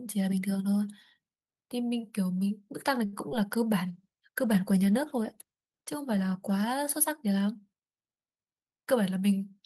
chỉ là bình thường thôi thì mình kiểu mình mức tăng này cũng là cơ bản cơ bản của nhà nước thôi ấy. chứ không phải là quá xuất sắc gì lắm cơ bản là mình